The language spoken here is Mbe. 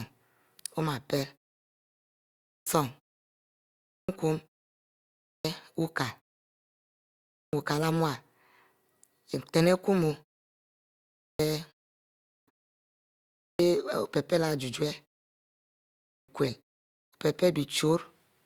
nchong kum-kum wuekiiele, bie kiele leh mule nten ari kum-kum, o'piele-piele ijijueh o'h biekale oh piele biechoro,